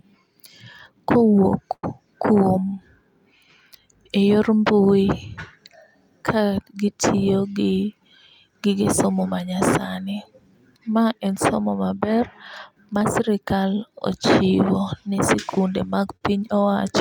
kowuok kuom e yor mbui ka gitiyo gi gige somo manya sani . Ma en somo maber ma sirikal ochiwo ne sikunde mag piny owacho.